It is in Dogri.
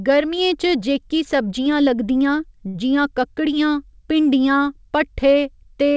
गर्मियें च जेह्की सब्जियां लगदियां जि'यां ककड़ियां, भिंडियां, भठ्ठे ते